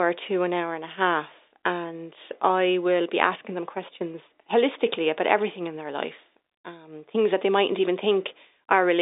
to an hour and a half. And I will be asking them questions holistically about everything in their life, um, things that they mightn't even think are